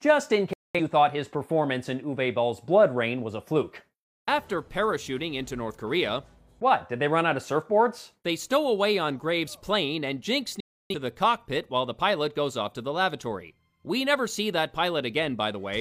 Just in you thought his performance in Uwe Boll's BloodRayne was a fluke. After parachuting into North Korea, what, did they run out of surfboards? They stow away on Graves' plane, and Jinx sneaks the cockpit while the pilot goes off to the lavatory. We never see that pilot again, by the way.